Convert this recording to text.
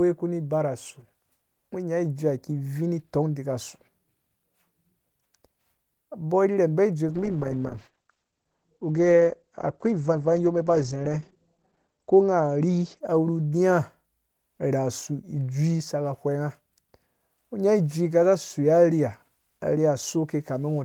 bewe kuni bara su ngho nya jui ro ki dziri bara su bo rhere bo dzowu kubi maimang gee akwai vang yɔɔ bi ba zerhe ko ngha arhi ha arhi soke kamin ngho